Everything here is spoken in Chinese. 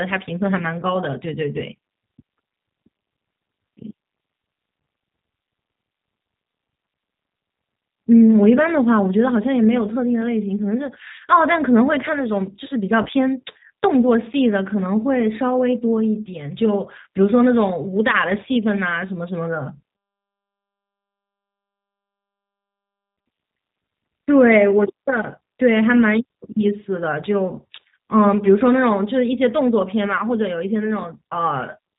得它评分还蛮高的。对对对，嗯，我一般的话，我觉得好像也没有特定的类型，可能是哦，但可能会看那种就是比较偏动作戏的，可能会稍微多一点，就比如说那种武打的戏份呐、什么什么的。对，我觉得对还蛮有意思的，就嗯，比如说那种就是一些动作片嘛，或者有一些那种呃，